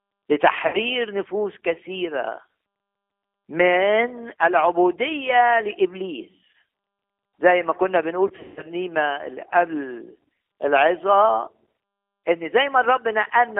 لتحرير نفوس كثيره من العبوديه لابليس زي ما كنا بنقول في الترنيمه اللي قبل العظه ان زي ما الرب نقلنا